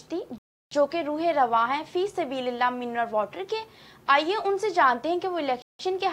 चिश्ती जो कि रूह रवा हैं फ़ी सबील मिनरल वाटर के आइए उनसे जानते हैं कि वो इलेक्शन के